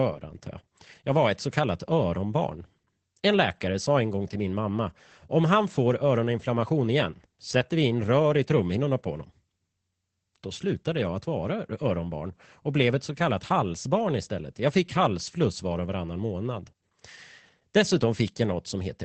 skör, antar jag. Jag var ett så kallat öronbarn. En läkare sa en gång till min mamma, om han får öroninflammation igen sätter vi in rör i trumhinnorna på honom. Då slutade jag att vara öronbarn och blev ett så kallat halsbarn istället. Jag fick halsfluss var och varannan månad. Dessutom fick jag något som heter